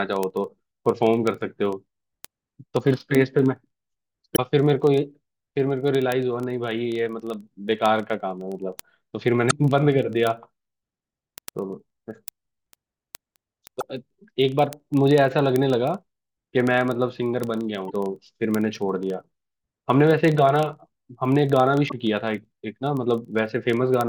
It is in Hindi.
चाहो तो परफॉर्म कर सकते हो तो फिर स्पेस पे मैं स्पेस फिर मेरे को ये फिर मेरे को रियलाइज हुआ नहीं भाई ये मतलब बेकार का काम है मतलब तो फिर मैंने बंद कर दिया तो, एक बार मुझे ऐसा लगने लगा कि मैं मतलब सिंगर बन गया हूँ तो फिर मैंने छोड़ दिया हमने वैसे एक गाना हमने एक गाना भी किया था एक, एक ना मतलब वैसे फेमस गाना